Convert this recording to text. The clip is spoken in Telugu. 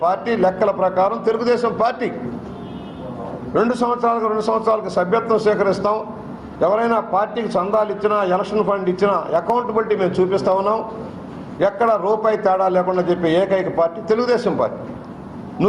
పార్టీ లెక్కల ప్రకారం తెలుగుదేశం పార్టీ రెండు సంవత్సరాలకు రెండు సంవత్సరాలకు సభ్యత్వం స్వీకరిస్తాం ఎవరైనా పార్టీకి చందాలు ఇచ్చినా ఎలక్షన్ ఫండ్ ఇచ్చినా అకౌంటబిలిటీ మేము చూపిస్తా ఉన్నాం ఎక్కడ రూపాయి తేడా లేకుండా చెప్పే ఏకైక పార్టీ తెలుగుదేశం పార్టీ నువ్వు